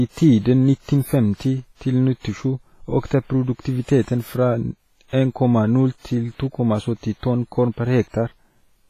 tiden 1950 -97 økte produktiviteten fra 1,0 til 2,70 tonn korn pr. hektar.